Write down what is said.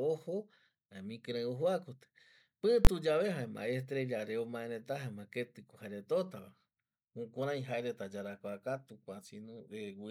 ojo jaema ikirei ojoa koti pituyave jaema estrella re omaereta jaema keti ko jaereta otava jukurai jaereta yarakua katu kua